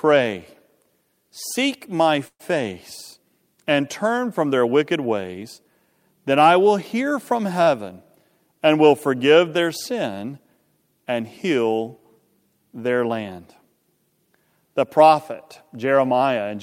pray, seek my face, and turn from their wicked ways, then I will hear from heaven and will forgive their sin and heal their land. The prophet Jeremiah in